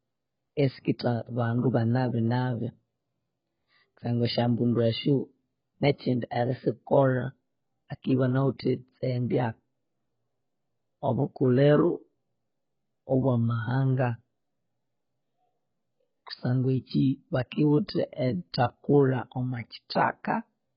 esikitha bandu banabi nabi kusangwa esyambundu esyo nekyindi erisikolha akibanawithe itsandya obukulhiro obwamahanga. Kusangwa ekyi baki wutha erithakulha omwakyithaka